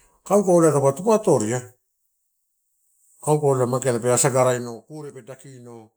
Kaukau ela taupe tapa atoria, kaukau ela mageala pe asagaraino pure pe dakino,